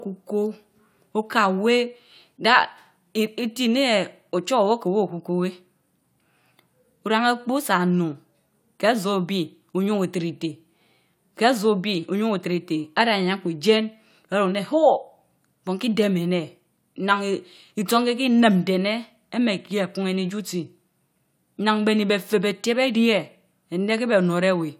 okuko, oka weh that’s itineh ochowor we‘y oneh wey okèh wey okuko weh. Oran apoó isa onun ka zorbi oyun itinte, ka zorbi oyun itirite ará nyankwe ijien arun aneh “huh! bo̍nki demeh eneh!” nnan itson keh inem enéh, akun iki jie utsi nnan keh béni eféh betie beyie aneh kèh bèh nor réh wéh,